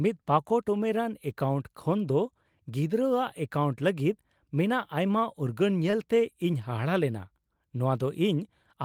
ᱢᱤᱫ ᱯᱟᱠᱚᱴ ᱩᱢᱮᱨᱟᱱ ᱮᱠᱟᱣᱩᱱᱴ ᱠᱷᱚᱱᱫᱚ ᱜᱤᱫᱽᱨᱟᱹ ᱟᱜ ᱮᱠᱟᱣᱩᱱᱴ ᱞᱟᱹᱜᱤᱫ ᱢᱮᱱᱟᱜ ᱟᱭᱢᱟ ᱩᱨᱜᱟᱹᱱ ᱧᱮᱞᱛᱮ ᱤᱧ ᱦᱟᱦᱟᱲᱟ ᱞᱮᱱᱟ ᱾ ᱱᱚᱶᱟᱫᱚ ᱤᱧ